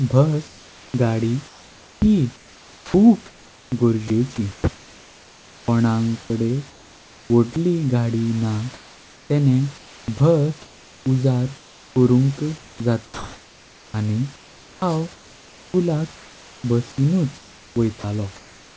बस गाडी ही खूप गरजेची कणाकडें वडलिं गाडी ना तेनें बस उजाड करुंक जात। आनी हांव स्कुलाक बसिननुच वयतलो।